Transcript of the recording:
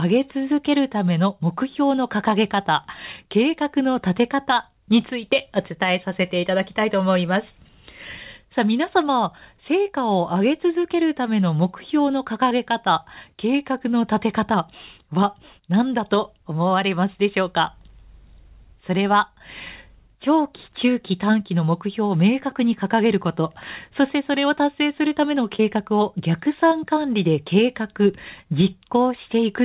上げ続けるための目標の掲げ方、計画の立て方についてお伝えさせていただきたいと思います。さあ皆様、成果を上げ続けるための目標の掲げ方、計画の立て方は何だと思われますでしょうかそれは、長期、中期、短期の目標を明確に掲げること、そしてそれを達成するための計画を逆算管理で計画、実行していく